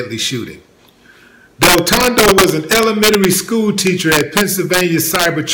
shooting. Del Tondo was an elementary school teacher at Pennsylvania Cyber